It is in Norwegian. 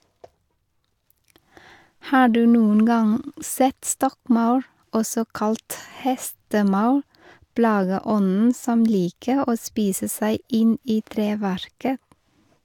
Har du noen gang sett stokkmaur, også kalt hestemaur, plageånden som liker å spise seg inn i treverket?